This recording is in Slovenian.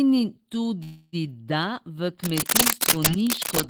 tudi, da v kmetijstvu ni